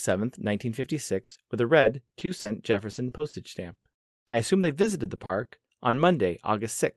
7, 1956, with a red 2 cent Jefferson postage stamp. I assume they visited the park on Monday, August 6th,